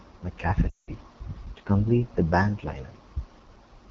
McCafferty to complete the band line-up.